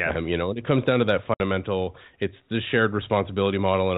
Yes. Um, you know, and it comes down to that fundamental. It's the shared responsibility model in a